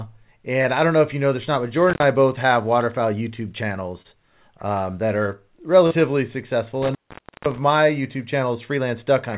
And I don't know if you know this or not, but Jordan I both have waterfowl YouTube channels um, that are relatively successful. my YouTube channel is Freelance Duck